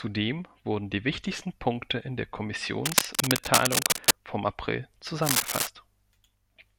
Zudem wurden die wichtigsten Punkte in der Kommissionsmitteilung vom April zusammengefasst.